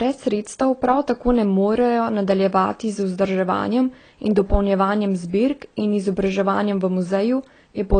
Brez sredstev prav tako ne morejo nadaljevati z vzdrževanjem in dopolnjevanjem zbirk in izobraževanjem v muzeju, je